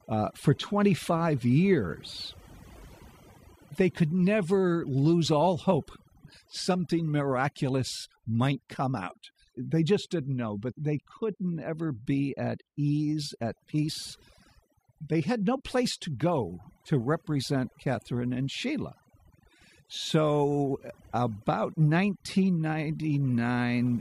Uh, for 25 years, they could never lose all hope something miraculous might come out. They just didn't know, but they couldn't ever be at ease, at peace. They had no place to go to represent Katherine and Sheila. So, uh, about 1999